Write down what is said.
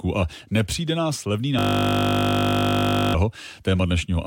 a nepřijde nás levný draho? Téma dnešního